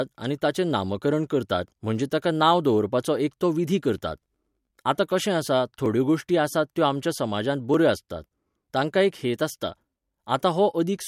आनी ताचें नामकरण करतात म्हणजे ताका नांव दवरपाचो एक तो विधी करतात. आतां कशें आसा, थोड्यो गोश्टी आसात त्यो आमच्या समाजांत बऱ्यो आसतात. तांकां एक हेत आसता. आतां हो अदीकसो